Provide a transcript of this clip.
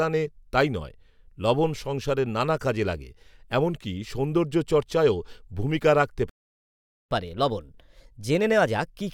আনে তাই নয়৷ লবণ সংসারের নানা কাজে লাগে৷ এমনকি সৌন্দর্যচর্চায়ও ভূমিকা রাখতে পারে লবণ৷ জেনে নেয়া যাক কী